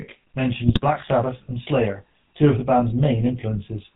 mentions Black Sabbath, and Slayer, two of the band's main influences.